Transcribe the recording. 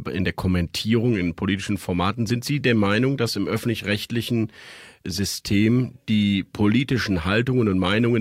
in der Kommentierung in politischen Formaten. Sind Sie der Meinung, dass im öffentlich-rechtlichen System die politischen Haltungen und Meinungen